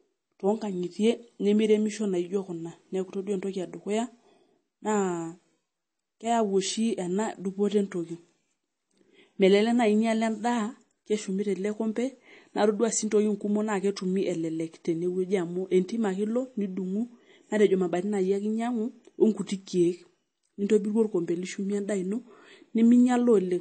toonkankitie nimiremisho naijo kuna, neeku todua entoki edukuya naa keyau oshi ena dupoto entoki, melelek naai inyial endaa keshumi tele kombe naa todu sii intokitin kumok ketumi elelek tenewoji amu entim ake ilo nidungu, matejo imabatini ake naai ake inyiangu onguti keek nintobiru olkombe lishumie endaa ino niminyial oleng',